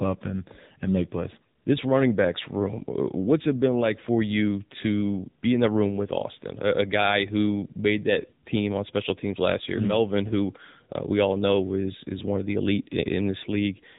up and and make plays. This running backs room, what's it been like for you to be in the room with Austin, a, a guy who made that team on special teams last year, mm-hmm. Melvin, who uh, we all know is is one of the elite in, in this league,